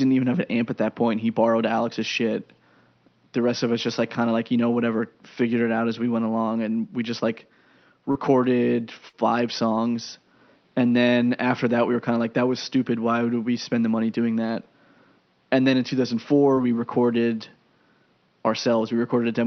didn't even have an amp at that point. He borrowed Alex's shit. The rest of us just like kind of like you know whatever figured it out as we went along, and we just like recorded five songs. And then after that, we were kind of like, that was stupid. Why would we spend the money doing that? And then in 2004, we recorded ourselves. We recorded a demo